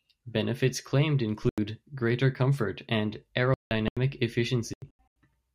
Benefits claimed include greater comfort and aerodynamic efficiency.